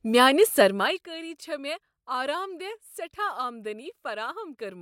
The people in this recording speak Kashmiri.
میانہ سرمایہ کٲری چھ مےٚ آرام دہ سیٹھاہ آمدنی فراہم کٔرمٕژ۔